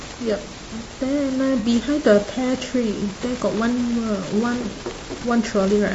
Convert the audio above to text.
yup then uh behind the pear tree there got one uh one one trolley right